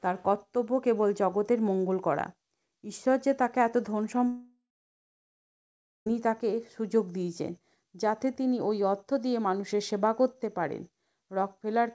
তার কর্তব্য কেবল জগতের মঙ্গল করা ঈশ্বর যে তাকে এত ধন সম্পদ তিনি তাকে সুযোগ দিয়েছেন যাতে তিনি ওই অর্থ দিয়ে মানুষের সেবা করতে পারেন রকফেলারকে